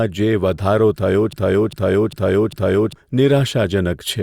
જે વધારો થયો નિરાશાજનક છે.